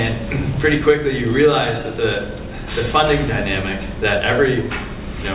And pretty quickly you realize that the, the funding dynamic that every you know,